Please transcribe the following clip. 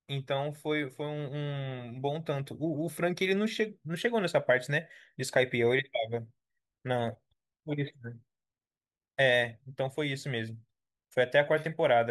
Então foi, foi um, um bom tanto. O, o Frank ele não, che, não chegou nessa parte, né? De Skypiea, ou ele tava. Não. Por isso. É, então foi isso mesmo. Foi até a quarta temporada.